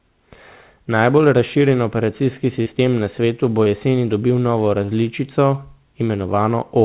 Najbolj razširjen operacijski sistem na svetu bo jeseni dobil novo različico, imenovano